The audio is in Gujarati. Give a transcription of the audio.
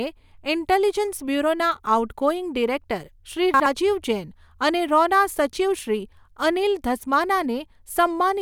ઈન્ટેલિજન્સ બ્યૂરોના આઉટગોઈંગ ડિરેક્ટર શ્રી રાજીવ જૈન અને રૉના સચિવ શ્રી અનિલ ધસ્માનાને સમ્માનિત